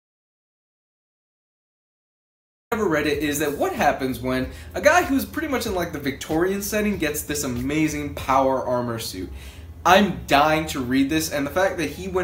never read it, is that what happens when a guy who's pretty much in like the Victorian setting gets this amazing power armor suit. I'm dying to read this, and the fact that he went